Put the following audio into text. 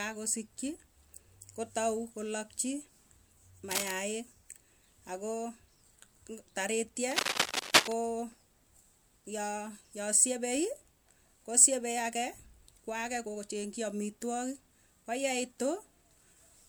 kokakosikchii kotou kolakchii mayai akoo taritye ya siepee ko siepee agee kwaa age kocheng'enji amituagik. Koyeitu